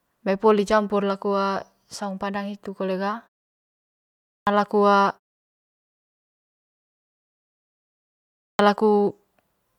eme poli camur saung pandang hitu kole ga na laku a laku